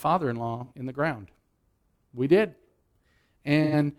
father in law in the ground. We did. And